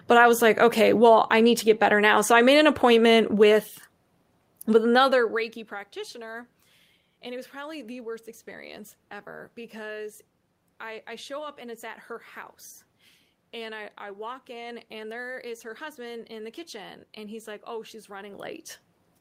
but I was like, okay, well, I need to get better now. So I made an appointment with with another Reiki practitioner, and it was probably the worst experience ever because I I show up and it's at her house. And I, I walk in and there is her husband in the kitchen and he's like, Oh, she's running late.